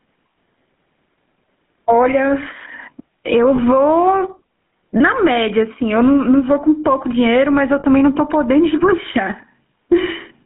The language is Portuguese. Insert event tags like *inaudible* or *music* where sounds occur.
Olha, eu vou na média, assim. Eu não, não vou com pouco dinheiro, mas eu também não tô podendo *laughs* esbanjar.